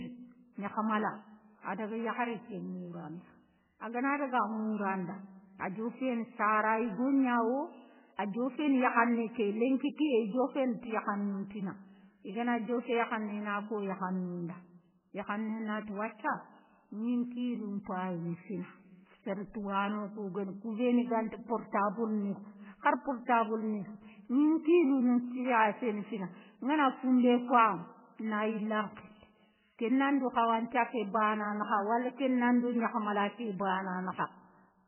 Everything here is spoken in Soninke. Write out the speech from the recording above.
gnakhamala adaga yakharé ké moura nda, agana daga moura nda, adioféné sara yigognawo, adioféné yakhanéké linki kiyé idioféne ti yakhanou mpina, igana diofé yakhanou ina ko yakhanou nda, yakhanou nati wathia ŋi nkilou mpayini fina sér touwano kou gane, kou béni gant portaboule ni kou, khar portaboule ni kou ni nkilou tiyasséné fina, angana foumbé famou na yilan nkhili. Kén nando khawanthia ké bana nakha wala kén nando gnakhamala ké bana nakha.